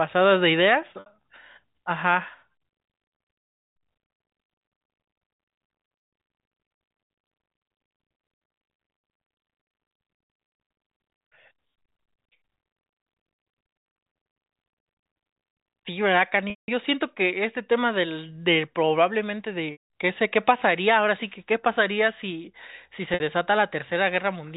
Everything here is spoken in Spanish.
pasadas de ideas. Ajá. Sí, ¿verdad, canijo? Yo siento que este tema del, de probablemente de qué sé, qué pasaría, ahora sí que qué pasaría si, si se desata la Tercera Guerra Mundial,